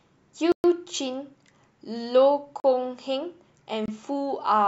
You Jin Loh Kok Heng and Foo Ah